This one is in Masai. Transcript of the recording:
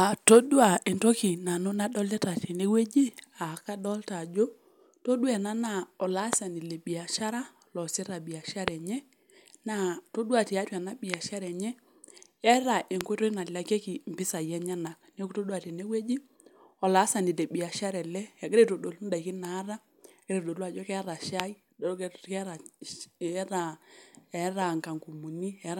Todua entoki nadolita nanu ttene wueji, aa kadolita ajo todua ena naa olaasani le biashara, loasita biashara enye naa itodua tiatua ena biashara enye, eata inkoitoi nalakieki impisai enyena, amu itodua tenewuueji olaasani le biashara ele egira aitodolu indaikin naata. Neitodolu ajo keata shaai, eata inkang'umuni, eata